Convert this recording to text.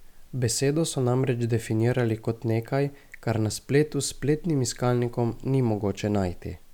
Besedo so namreč definirali kot nekaj, kar na spletu s spletnim iskalnikom ni mogoče najti.